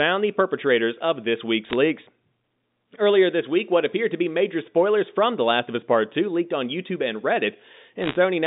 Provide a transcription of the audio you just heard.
found the perpetrators of this week's leaks. Earlier this week, what appeared to be major spoilers from The Last of Us Part 2 leaked on YouTube and Reddit, and Sony